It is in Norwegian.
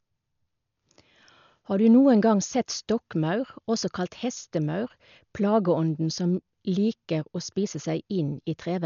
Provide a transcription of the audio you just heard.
Har du noen gang sett stokkmaur, også kalt hestemaur, plageånden som liker å spise inn i